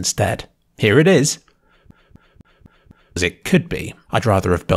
instead. Here it is. as it could be, I'd rather have built